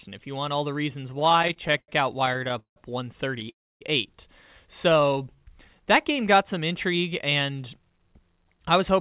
If you want all the reasons why, check out Wired Up 138. So that game got some intrigue, and I was hoping